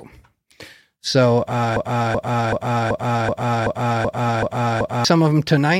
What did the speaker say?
So uh, some of them tonight.